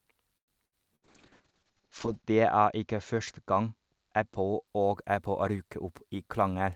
For det er ikke første gang Apple og Apple ryker opp i krangel.